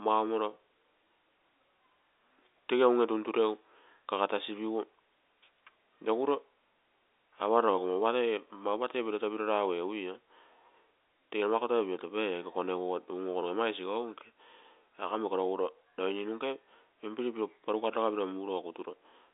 maumoro tege unge tunturegu kagatasigu oguroi aparo roo eiko mauroba toi pero perotopiro ragu uio. Tege numaku toi piotopero, aga eiko koneguogo mau noge ama isigou nke, aga mmo ako roguroromu paigomma pinpiri ruguro